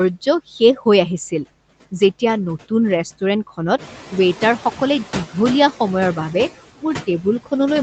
ধৈৰ্য্য শেষ হৈ আহিছিল যেতিয়া নতুন ৰেষ্টুৰেণ্টখনত ৱেটাৰসকলে দীঘলীয়া সময়ৰ বাবে মোৰ টেবুলখনলৈ